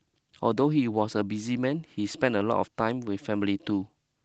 although he was a busy man he spent a lot of time with family too